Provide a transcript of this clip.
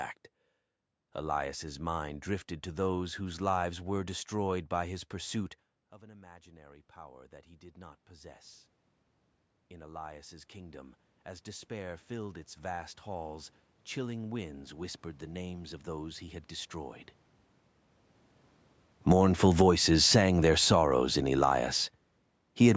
Elias's mind drifted to those whose lives were destroyed by his pursuit of an imaginary power that he did not possess. In Elias's kingdom, as despair filled its vast halls, chilling winds whispered the names of those he had destroyed. Mournful voices sang their sorrows in Elias. He had